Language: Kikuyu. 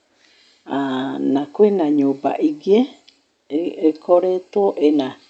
Na kũĩna nyũmba ingĩ, ikoretwo ina